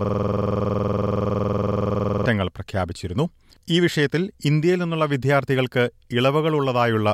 മാറ്റങ്ങൾ പ്രഖ്യാപിച്ചിരുന്നു ഈ വിഷയത്തിൽ ഇന്ത്യയിൽ നിന്നുള്ള വിദ്യാർത്ഥികൾക്ക് ഇളവുകളുള്ളതായുള്ള